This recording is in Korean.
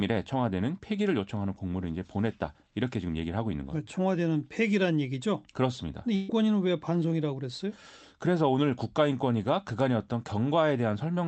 청와대는 폐기를 요청하는 공문을 이제 보냈다. 이렇게 지금 얘기를 하고 있는 거예 그러니까 청와대는 폐기란 얘기죠? 그렇습니다. 근데 인권위는 왜 반송이라고 그랬어요? 그래서 오늘 국가인권위가 그간의 어떤 경과에 대한 설명